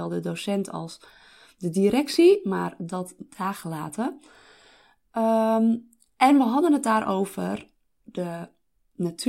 de docent als de directie, maar dat dagen later. Ehm, en we hadden het daarover de natuurlijke